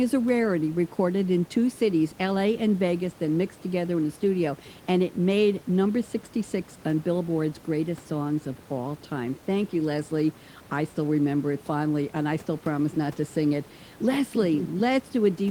is a rarity recorded in two cities, LA and Vegas, then mixed together in a studio. And it made number 66 on Billboard's greatest songs of all time. Thank you, Leslie. I still remember it fondly, and I still promise not to sing it. Leslie, mm-hmm. let's do a deep